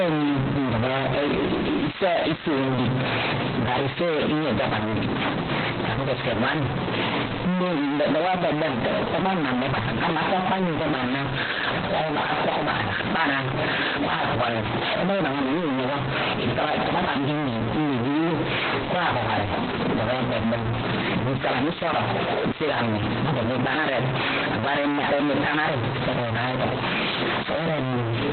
nno yene idewor ise unick ngee ari ise nyoi mbiakpan anick, gam ke efai wanni, nno idenor ebe-bem nte togor amin ame gba agama gword aye mbiakpan nna agwor ubaghara gba nne wan aguhure ame imang onun wor iyewor ikiba aga ka immi ayor weh, wan aghure ndewor egbe- bem ngum nsame nne usor orock nse ga amme, remi gba nne arem, ago areme ikanna ari ke educk igaha educk sughuren nnor.